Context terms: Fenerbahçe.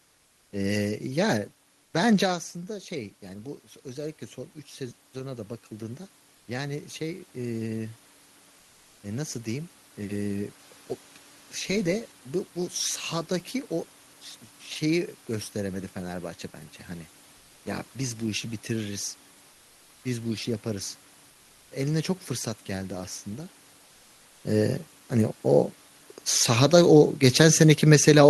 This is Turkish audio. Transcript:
Ee, ya bence aslında şey yani bu özellikle son 3 sezona da bakıldığında yani şey e, e, nasıl diyeyim e, o şey de bu, bu sahadaki o ş- şeyi gösteremedi Fenerbahçe bence hani ya biz bu işi bitiririz biz bu işi yaparız eline çok fırsat geldi aslında Ee, hani o sahada o geçen seneki mesela